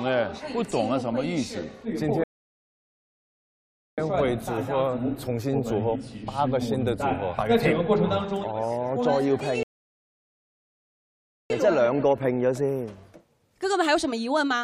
哎，不懂啊，什么意思？今天会组合重新组合八个新的组合。在整个过程当中，哦，再要拼，即两个拼咗先。哥哥们还有什么疑问吗？